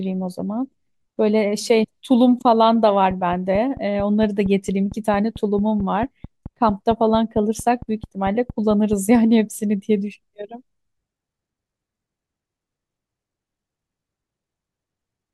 o zaman. Böyle şey tulum falan da var bende. Ee, onları da getireyim. İki tane tulumum var. Kampta falan kalırsak büyük ihtimalle kullanırız yani hepsini diye düşünüyorum.